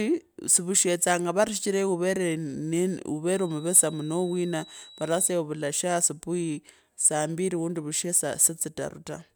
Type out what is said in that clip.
si vushetsanga shichira ewe uvere uu umuvesamu noo wina vosi sha ewe vulasha subui saa mbiri uundi vushe saa tsitoni ta